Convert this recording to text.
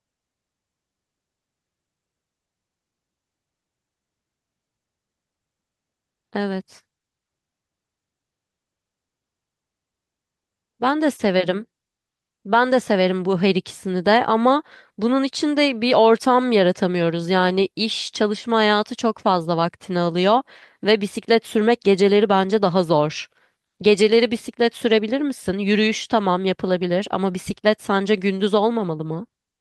Evet. Ben de severim. Ben de severim bu her ikisini de ama bunun için de bir ortam yaratamıyoruz. Yani iş, çalışma hayatı çok fazla vaktini alıyor ve bisiklet sürmek geceleri bence daha zor. Geceleri bisiklet sürebilir misin? Yürüyüş tamam yapılabilir ama bisiklet sence gündüz olmamalı mı?